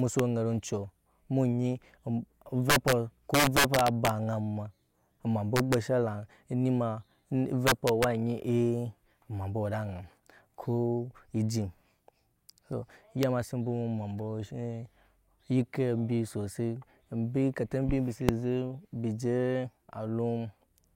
musu we ane ro oncuu mu nyi am ovepɔ ko ovepo a ba ana mu ma mabwo gbesha lan ni vepɔ wa nyi aa mabwo wede ana ko ijim to egya mase bwoma mabwo shine yike embi susui embi ketɛ embi sene zek embi je alum